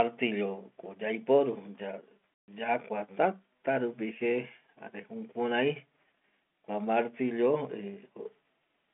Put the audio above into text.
martilloko yaiporu yave yakua täta rupi je, jare jukurai kua martillo